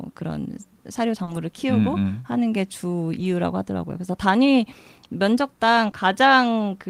그런 사료 작물을 키우고 음, 음. 하는 게 주 이유라고 하더라고요. 그래서 단위 면적당 가장